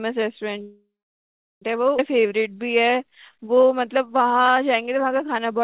restaurant है वो favourite भी है वो मतलब वहाँ जाएंगे तो वहाँ का खाना बहुत